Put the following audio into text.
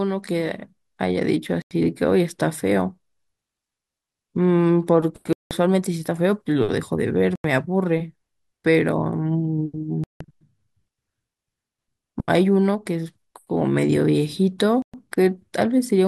uno que haya dicho así de que hoy está feo. Mm, porque usualmente si está feo, pues lo dejo de ver, me aburre. Pero mm, hay uno que es como medio viejito, que tal vez sería